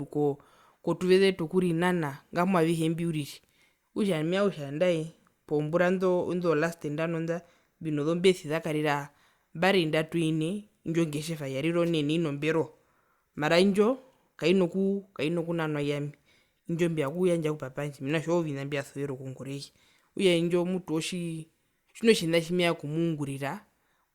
ko kotuveze tokurinana ngamwa avihe mbi uriri okutja mevanga kutja andae pozombura indo zolaste ndano nda mbino zombesi zakarira ndano ine mbari ndatu ine indjo ngetjeva yarira onene ino mberoo, mara indjo kaina kuu kaina kunanwa iyami indjo mbivanga kuyandja ku papa wandje mena rokutja oovina mbiasuvera okungura eye, okutja indjo mutu otjii tjimuna otjina tjimevanga okumungurira